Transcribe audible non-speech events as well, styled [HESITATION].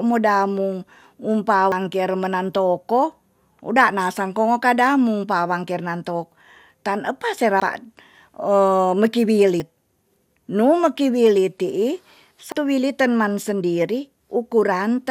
mo damung umpa wangker menan toko, uda na sangkongo kadamu pa wangker nan toko. tan epaserap [HESITATION] mekiwilit nu mekiwilit ti'i, satu wiliten man sendiri ukuran